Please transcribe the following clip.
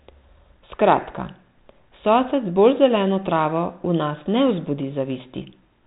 Skratka, sosed z bolj zeleno travo v nas ne vzbudi zavisti.